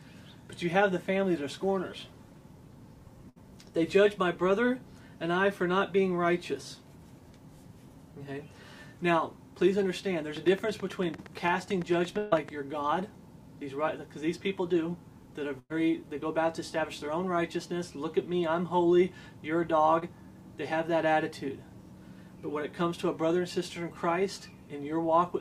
But you have the families that are scorners. They judge my brother and I for not being righteous. Okay? Now, please understand, there's a difference between casting judgment like your God, these right, because these people do, that are very, they go about to establish their own righteousness. Look at me, I'm holy, you're a dog. They have that attitude. But when it comes to a brother and sister in Christ, in your walk